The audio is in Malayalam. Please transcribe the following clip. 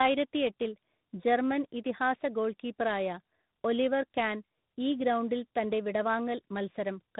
രണ്ടായിരത്തിഎട്ടില്‍ ജർമ്മൻ ഇതിഹാസ ഗോൾകീപ്പറായ ഒലിവർ കാൻ ഈ ഗ്രൗണ്ടിൽ തന്റെ വിടവാങ്ങൽ മത്സരം